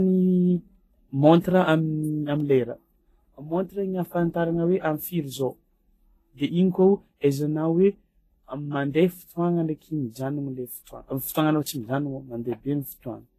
fiasan'ny montre amin'ny am'lera: montre igny ahafantaragna hoe am'firy zao de igny koa o ahaizanao hoe a mandeha fotoagna ndraiky mijanogno lay fotoagna ny fotoagnanao tsy mijanogno mandeha be ny fotoagna.